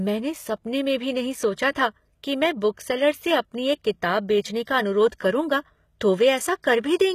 मैंने सपने में भी नहीं सोचा था कि मैं बुकसेलर से अपनी एक किताब बेचने का अनुरोध करूँगा तो वे ऐसा कर भी